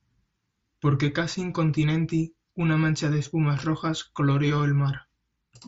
porque casi incontinenti una mancha de espumas rojas coloreó el mar